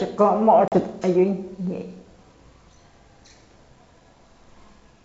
kon moch jadun adyun yëyë.